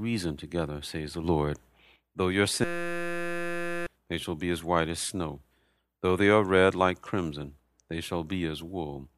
reason together, says the Lord. Though your sins they shall be as white as snow. Though they are red like crimson, they shall be as wool.